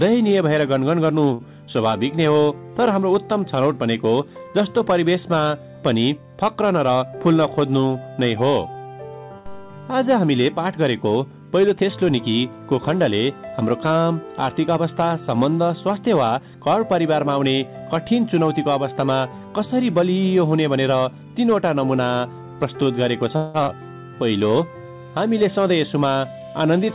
दयनीय भएर गनगन गर्नु स्वाभाविक नै हो तर हाम्रो उत्तम छनौट भनेको जस्तो परिवेशमा पनि फक्रन र फुल्न खोज्नु नै हो आज हामीले पाठ गरेको पहिलो थेस्लोनिकीको खण्डले हाम्रो काम आर्थिक अवस्था सम्बन्ध स्वास्थ्य वा घर परिवारमा आउने कठिन चुनौतीको अवस्थामा कसरी बलियो हुने भनेर तिनवटा नमुना प्रस्तुत गरेको छ पहिलो हामीले सधैँ यसोमा आनन्दित